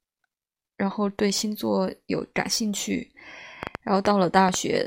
然后对星座有感兴趣，然后到了大学